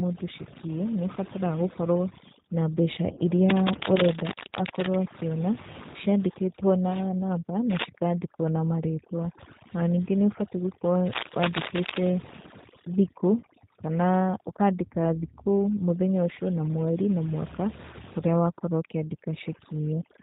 mũndũ ceki ĩyo, nĩ ũbataraga gũkorwo na mbeca iria ũrenda akorwo akĩona, ciandĩkĩtwo na namba, na cikandĩkwo na marĩtwa, ona ningĩ nĩ ũbatiĩ gũkorwo wandĩkĩte thikũ, kana ũkandĩka thikũ, mũthenya ũcio, na mweri na mwaka ũrĩa wakorwo ũkĩandĩka ceki ĩyo,